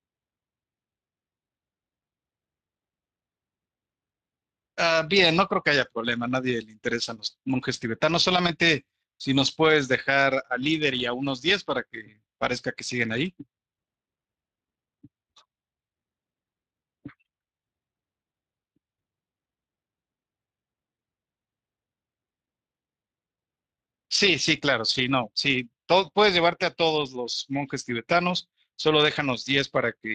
Ah, bien, no creo que haya problema, a nadie le interesan los monjes tibetanos, solamente si nos puedes dejar al líder y a unos 10 para que parezca que siguen ahí. Sí, sí, claro, sí, no, sí, todo, puedes llevarte a todos los monjes tibetanos, solo déjanos 10 para que